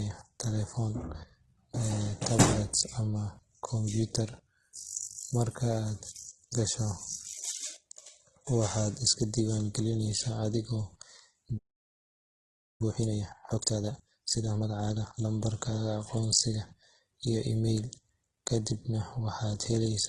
taleefan, tablet ama kombiyuutar. Marka aad gasho, waxaad iska diiwaangelinaysaa adigoo buuxinaya xogtaada sida magacaaga, lambarka aqoonsiga, iyo email, kadibna waxaad heleysaa